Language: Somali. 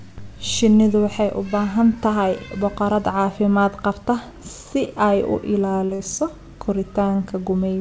Shinnidu waxay u baahan tahay boqorad caafimaad qabta si ay u ilaaliso koritaanka